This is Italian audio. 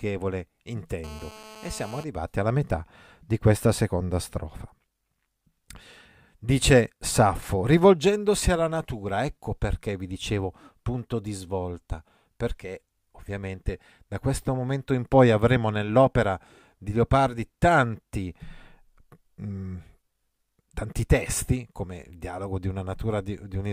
intendo. E siamo arrivati alla metà di questa seconda strofa. Dice Saffo, rivolgendosi alla natura, ecco perché vi dicevo punto di svolta, perché ovviamente da questo momento in poi avremo nell'opera di Leopardi tanti, mh, mm, tanti testi, come il dialogo di una natura di, di un